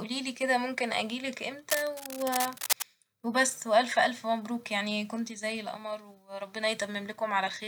كده ممكن أجيلك امتى و- و بس وألف ألف مبروك يعني كنتي زي القمر وربنا يتمملكم على خير